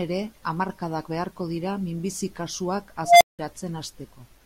ere, hamarkadak beharko dira minbizi kasuak azaleratzen hasteko.